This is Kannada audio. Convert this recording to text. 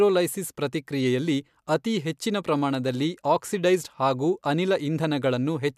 ಪೈರೋಲೈಸಿಸ್ ಪ್ರತಿಕ್ರಿಯೆಯಲ್ಲಿ ಅತೀ ಹೆಚ್ಚಿನ ಪ್ರಮಾಣದಲ್ಲಿ ಆಕ್ಸಿಡೈಸ್ಡ್ ಹಾಗು ಅನಿಲ ಇಂಧನಗಳನ್ನು